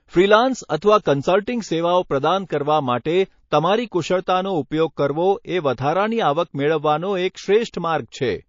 Freelance અથવા consulting સેવાઓ પ્રદાન કરવા માટે તમારી કુશળતાનો ઉપયોગ કરવો એ વધારાની આવક મેળવવાનો એક શ્રેષ્ઠ માર્ગ છે.